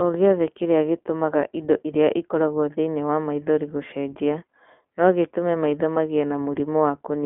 o gĩothe kĩrĩa gĩtũmaga indo iria ĩkoragũo thĩĩni wa maithori gũcenjia no gĩtũme maitho magĩe na mũrimũ wa